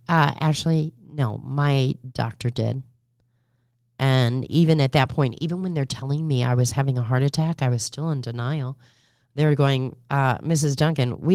Uh, actually, no, my doctor did then, even at that point, even when they're telling me I was having a heart attack, I was still in denial. They were going, uh, Mrs. Duncan, we